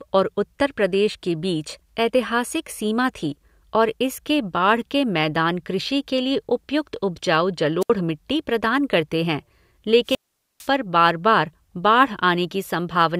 और उत्तर प्रदेश के बीच ऐतिहासिक सीमा थी और इसके बाढ़ के मैदान कृषि के लिए उपयुक्त उपजाऊ जलोढ़ मिट्टी प्रदान करते हैं, लेकिन पर बार बार बाढ़ आने की संभावना